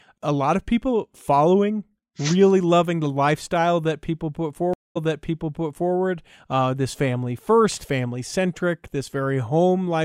A lot of people following really loving the lifestyle that people put forward uh, this family first family centric this very home